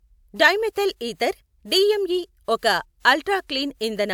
Dimethyl ether DME ఒక ultra clean ఇంధనం.